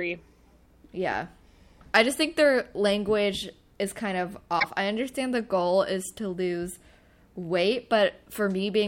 Yeah. I just think their language is kind of off. I understand the goal is to lose weight, but for me being